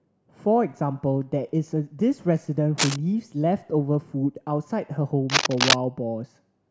for example there is this resident who leaves leftover food outside her home for wild boars